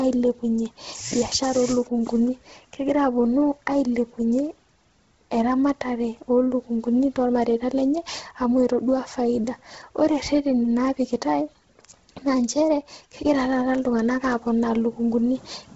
ailepunye biashara oo lukunguni , kegiraa aponu ailepunye eramatare oo lukunguni toolmareta lenye amu etadua faida ore reteni naapikitai naa nchere kegira taata iltunganak aponaa lukunguni